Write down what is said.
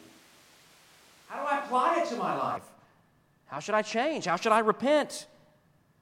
How do I apply it to my life? How should I change? How should I repent?